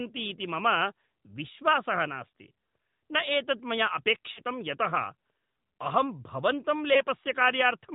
सन्ति इति मम विश्वासः नास्ति! न एतत् मया अपेक्षितं यतः अहं भवन्तं लेपस्य कार्यार्थं